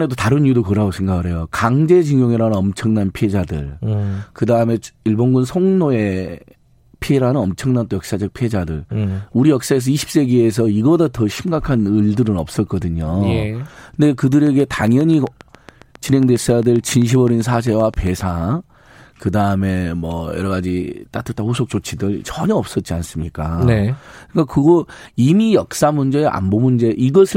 다른 이유도 그러라고 생각을 해요. 강제징용이라는 엄청난 피해자들, 음. 그 다음에 일본군 송노에 피해라는 엄청난 또 역사적 피해자들. 음. 우리 역사에서 20세기에서 이거보다 더 심각한 일들은 없었거든요. 예. 근데 그들에게 당연히 진행됐어야 될진시 어린 사죄와 배상, 그 다음에 뭐 여러 가지 따뜻한 후속 조치들 전혀 없었지 않습니까? 네. 그러니까 그거 이미 역사 문제, 안보 문제 이것을